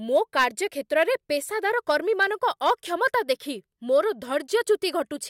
ମୋ କାର୍ଯ୍ୟକ୍ଷେତ୍ରରେ ପେସାଦର କର୍ମୀମାନଙ୍କ ଅକ୍ଷମତା ଦେଖି ମୋର ଧୈର୍ଯ୍ୟଚ୍ୟୁତି ଘଟୁଛି।